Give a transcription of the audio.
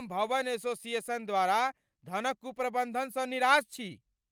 भवन एसोसिएशन द्वारा धनक कुप्रबन्धनसँ निराश छी।